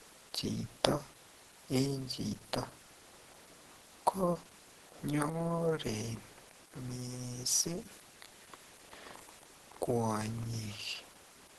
chito en chito ko nyokoren mising kwonyik